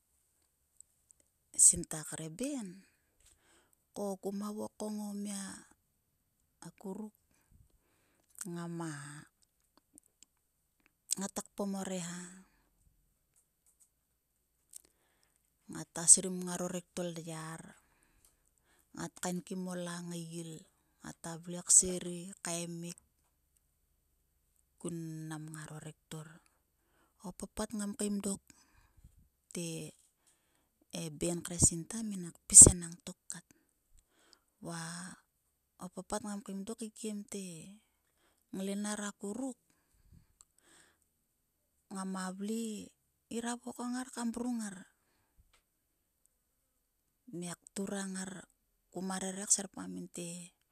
sinta kre ben ko kuma vokom o mia a kuruk ngama ngata kpom o reha, ngat sirn o retor lyar ngat kaenkim o langael ngata vle ksirei kaemik kun mnam ngaro rektor o papat ngam kain dok te e ben kre sinta minak pis enangtok kat. Va o papat ngam kaim dok kaikiemte nglenar akuruk ngama vle. Miak turang ngar. miak